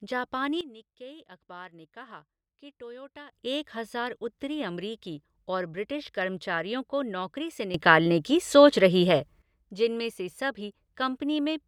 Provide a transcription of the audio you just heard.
जापानी निक्केई अख़बार ने कहा कि टोयोटा एक हजार उत्तरी अमरीकि और ब्रिटिश कर्मचारियों को नौकरी से निकालने की सोच रही है, जिनमें से सभी कंपनी में